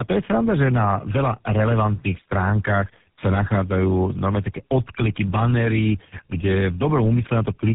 a to je sranda, že na veľa relevantných stránkach sa nachádzajú normálne také odkliky, banery, kde v dobrom úmysle na to